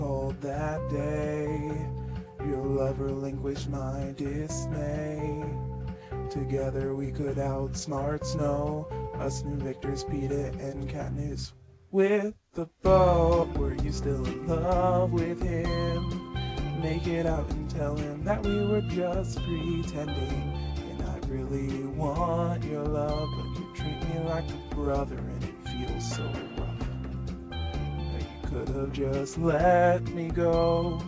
called that day. Your love relinquished my dismay. Together we could outsmart snow. Us new victors, Peeta and Katniss with the boat. Were you still in love with him? Make it up and tell him that we were just pretending. And I really want your love, but you treat me like a brother and it feels so rough. But you could have just let me go.